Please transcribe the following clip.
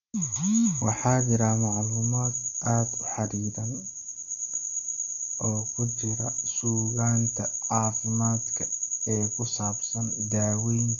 Waxaa jira macluumaad aad u xaddidan oo ku jira suugaanta caafimaadka ee ku saabsan daaweynta